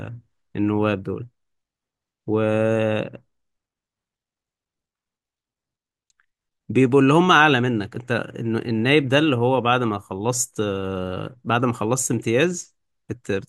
النواب دول بيبقوا اللي هم اعلى منك انت الن- النايب ده اللي هو بعد ما خلصت آه، بعد ما خلصت امتياز بت-